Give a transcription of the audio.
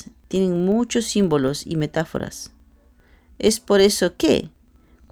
tienen muchos símbolos y metáforas. Es por eso que,